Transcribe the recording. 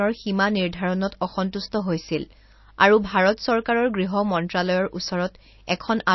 সীমা নিৰ্ধাৰণত অসন্তুষ্ট হৈছিল আৰু ভাৰত চৰকাৰৰ গৃহ মন্ত্ৰালয়ৰ ওচৰত এখন